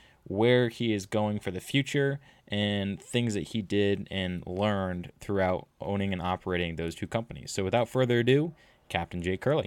where he is going for the future, and things that he did and learned throughout owning and operating those two companies. So without further ado, Captain Jake Curley.